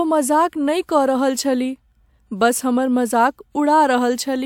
मजाक नहि कऽ रहल छलीह, बस हमर मजाक उड़ा रहल छलीह।